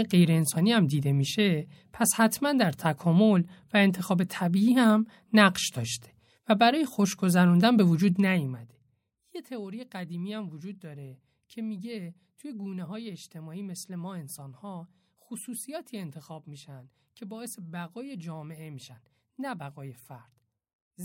غیر انسانی هم دیده میشه پس حتما در تکامل و انتخاب طبیعی هم نقش داشته و برای خوشگذروندن به وجود نیامده یه تئوری قدیمی هم وجود داره که میگه توی گونه های اجتماعی مثل ما انسان ها خصوصیاتی انتخاب میشن که باعث بقای جامعه میشن نه بقای فرد.